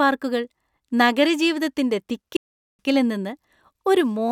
പാർക്കുകൾ നഗരജീവിതത്തിന്‍റെ തിക്കിലും തിരക്കിലും നിന്ന് ഒരു